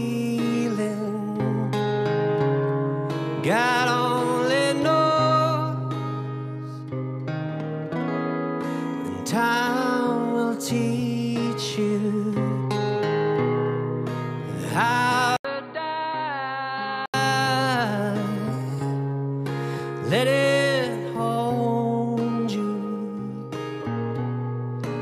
feeling. God only knows, and time will teach you how to die. Let it hold you